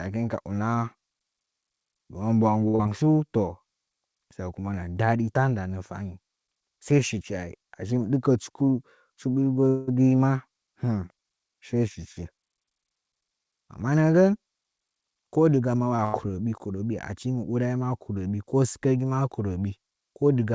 hɨkika una dɨwon bwang bwang tsu to sayekunəngən daɗe ndana fangi sai shichi ai ahiu dɨkə shigu shigu maa sai hi chi amma nə’əgən ko dɨga za sai kurəɓi kurəɓə ahim urai sɨkəgi maa kurəɓi